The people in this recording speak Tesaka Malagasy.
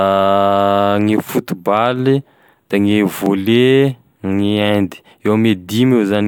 gne footbaly, da gne volley ny hand eo ame dimy eo zany